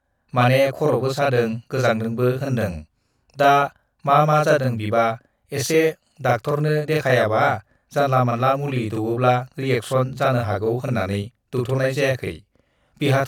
माने खर'बो सादों गोजांदोंबो होनदों दा मा मा जादों बिबा एसे डक्ट'रनो देखायाबा जानला-मानला मुलि दौओब्ला रियेक्स'न (Reaction) जानो हागौ होननानै दौथ'नाय जायाखै। बिहाथ'